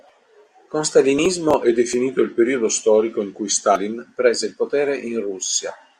Con stalinismo è definito il periodo storico in cui Stalin prese il potere in Russia.